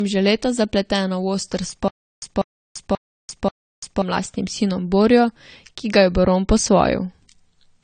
že leta zapletena v oster spor svojim lastnim sinom Borjo, ki ga je baron posvojil.